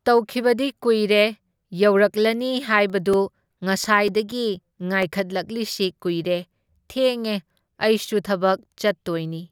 ꯇꯧꯈꯤꯕꯗꯤ ꯀꯨꯏꯔꯦ, ꯌꯧꯔꯛꯂꯅꯤ ꯍꯥꯏꯕꯗꯨ ꯉꯁꯥꯏꯗꯒꯤ ꯉꯥꯏꯈꯠꯂꯛꯂꯤꯁꯤ ꯀꯨꯏꯔꯦ, ꯊꯦꯡꯉꯦ ꯑꯩꯁꯨ ꯊꯕꯛ ꯆꯠꯇꯣꯏꯅꯤ ꯫